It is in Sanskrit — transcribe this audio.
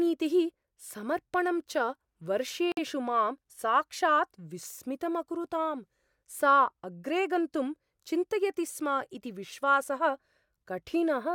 समर्पणं च वर्षेषु मां साक्षात् विस्मितम् अकुरुताम् ; सा अग्रे गन्तुं चिन्तयति स्म इति विश्वासः कठिनः